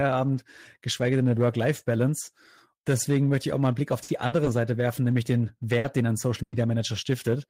Feierabend, geschweige denn eine Work-Life-Balance. Deswegen möchte ich auch mal einen Blick auf die andere Seite werfen, nämlich den Wert, den ein Social Media Manager stiftet.